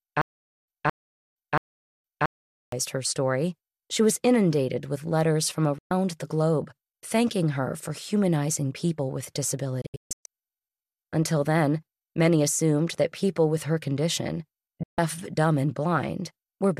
her story, she was inundated with letters from around the globe thanking her for humanizing people with disabilities. Until then, many assumed that people with her condition, deaf, dumb, and blind, were